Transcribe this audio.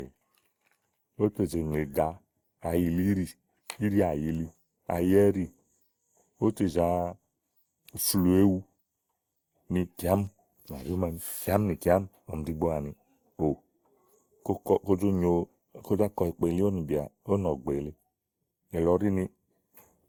ówótè ze ŋè iga ayìlí íɖìì, íɖì àyili aya iɖìì ówó tè zàa fluù éwu ni kìámi kà ɖí ámani kìámi nì kìámi ɔ̀mì ɖìigbo àniì, ò kó kɔ kó zá kɔ ekpeli ówò nìbìà ówò nɔ̀gbè lèe. nìlɔ ɖi ni